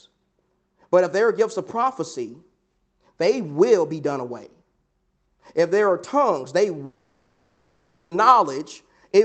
But if there are gifts of prophecy, they will be done away. If there are tongues, they will knowledge, it